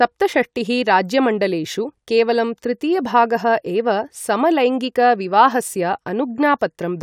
सप्तषष्टिः राज्यमण्डलेषु केवलं तृतीयभागः एव समलैङ्गिकविवाहस्य अनुज्ञापत्रं